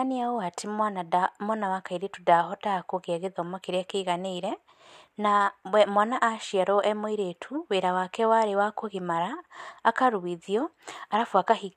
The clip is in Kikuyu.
nĩ ũũ atĩ mwana nda, mwana wa kairĩtu ndahotaga kũgĩa gĩthomo kĩrĩa kĩiganĩire, na, mwana aciarũo emũirĩtu wĩra wake warĩ wa kũgimara, akaruithio, arabu